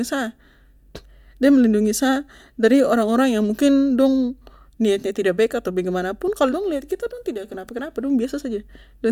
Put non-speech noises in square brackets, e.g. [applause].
sa [noise] de melindungi sa dari orang orang yang mungkin dong niat yang tidak baik atau bagaimanapun kalo dong liat kita dong tidak kenapa napa dong biasa saja dong